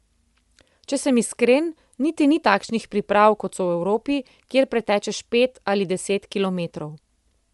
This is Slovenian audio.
Če sem iskren, niti ni takšnih priprav kot so v Evropi, kjer pretečeš pet ali deset kilometrov.